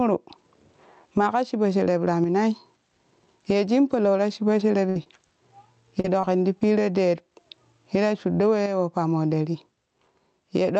maka chiɓoshereb ra minai ye jin follow ra shiɓo sherebbi ye ɗoƙin ti piro ɗet yera shuɗɗo we ye fo pammo ɗera ye ɗoƙ